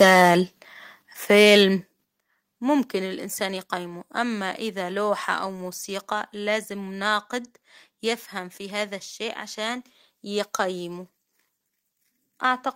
فيلم ممكن الإنسان يقيمه، أما إذا لوحة أو موسيقى لازم ناقد يفهم في هذا الشيء عشان يقيمه، أعتقد